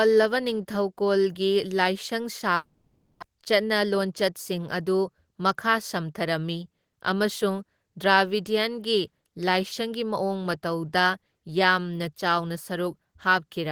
ꯄꯜꯂꯕ ꯅꯤꯡꯊꯧꯀꯣꯜꯒꯤ ꯂꯥꯏꯁꯪ ꯁꯥꯕꯒꯤ ꯆꯠꯅ ꯂꯣꯟꯆꯠꯁꯤꯡ ꯑꯗꯨ ꯃꯈꯥ ꯁꯝꯊꯔꯝꯃꯤ ꯑꯃꯁꯨꯡ ꯗ꯭ꯔꯥꯕꯤꯗ꯭ꯌꯟꯒꯤ ꯂꯥꯏꯁꯪꯒꯤ ꯃꯑꯣꯡ ꯃꯇꯧꯗ ꯌꯥꯝꯅ ꯆꯥꯎꯅ ꯁꯔꯨꯛ ꯍꯥꯞꯈꯤꯔꯝꯃꯤ꯫